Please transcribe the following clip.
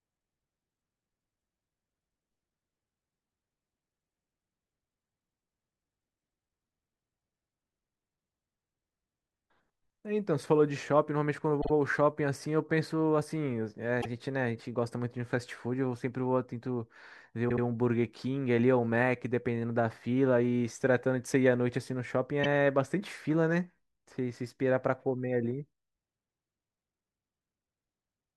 É, Então, você falou de shopping, normalmente quando eu vou ao shopping assim, eu penso assim, é, a gente, né, a gente gosta muito de um fast food, eu sempre vou, tento ver um Burger King ali, ou um Mac, dependendo da fila, e se tratando de sair à noite assim no shopping, é bastante fila, né? Se, se esperar pra comer ali,